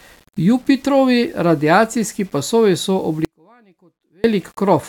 Jupitrovi radiacijski pasovi so velik krof.